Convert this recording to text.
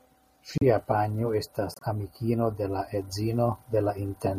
Ŝia panjo estas amikino de la edzino de la